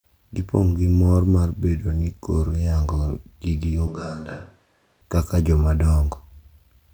Gipong` gi mor mar bedo ni koro iyango gi gi oganda kaka jomadongo.